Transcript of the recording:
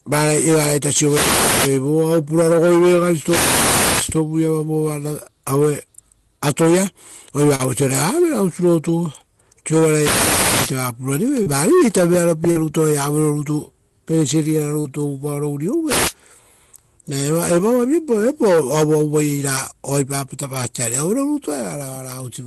varaia evaraita siovaraia toupaive vo oavu purarogoivere kastovu. Kastovu iava vova atoia, oire vavoisiore avavere aus rotu siovaraiaita evoa vaa purarivoi varireita vearopiea rutu oaia auerorutu. Pereseri ara rutu oupaoro uriouvere raa evoava viapau, viapau oavuavu vaiei raa oaira apotapasa ari auerorutu evara ousivo.